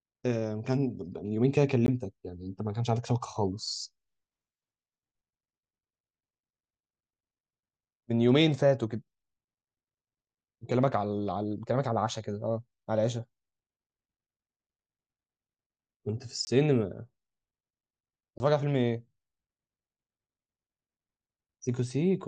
آه، كان من يومين كده كلمتك يعني انت ما كانش عندك شبكه خالص من يومين فاتوا كده بكلمك على على بكلمك على العشاء كده اه على العشاء كنت في السينما بتتفرج على فيلم ايه سيكو سيكو